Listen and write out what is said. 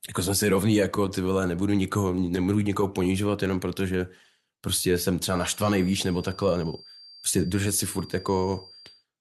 jako jsem si rovný, jako ty vole, nebudu nikoho, nebudu nikoho ponižovat, jenom protože prostě jsem třeba naštvaný, výš nebo takhle, nebo prostě držet si furt jako,